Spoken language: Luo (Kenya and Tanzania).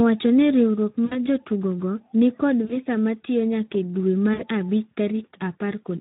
owchoni riuruok jotugo go ni kod visa matiyo nyake dwee mar abich tarik apar kod